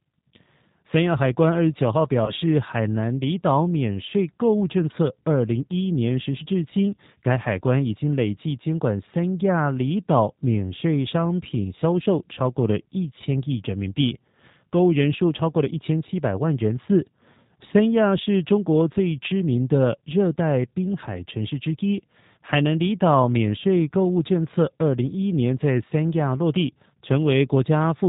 三亚海关二十九号表示，海南离岛免税购物政策二零一一年实施至今，该海关已经累计监管三亚离岛免税商品销售超过了一千亿人民币，购物人数超过了一千七百万人次。三亚是中国最知名的热带滨海城市之一，海南离岛免税购物政策二零一一年在三亚落地。成为国家赋